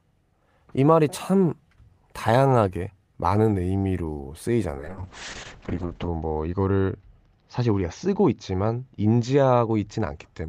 이 말이 참 다양하게 많은 의미로 쓰이잖아요. 그리고 또 뭐 이거를 사실 우리가 쓰고 있지만 인지하고 있지는 않기